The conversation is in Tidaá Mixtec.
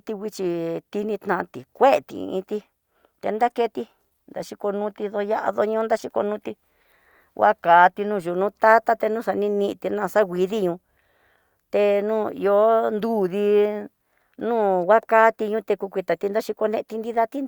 iti nguixhi, tininguan ti ngueti, ñadanketi daxhikuñuti ndoya'á, ndoyano xhiko nrute nguakati yunu tu tatate xano xaneniti naxanguidinió, te no ihó ndudi nu nguakate ñote kukuitate naxhikoneti nrida